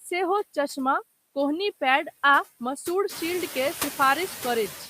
सेहो चश्मा, कोहनी पैड आ मसूढ़ शील्ड के सिफारिश करैत